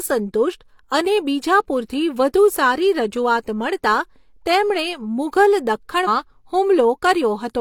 અસંતુષ્ટ, અને બીજાપુરથી વધુ સારી રજૂઆત મળતા, તેમણે મુઘલ દખ્ખણમાં હુમલો કર્યો હતો.